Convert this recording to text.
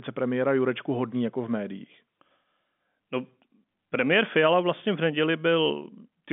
vicepremiéra Jurečku hodný jako v médiích? No, premiér Fiala vlastně v neděli byl, ty